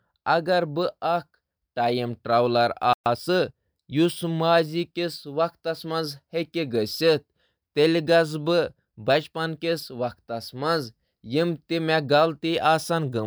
اگر بہٕ اکھ ٹائم ٹریولر چُھ، یہٕ گژھہٕ مستقبلس منٛز۔ بہٕ گَژھٕ پنُن لۄکچار۔ بہٕ بدلاوٕ پنٕنۍ سٲری خراب عادتہٕ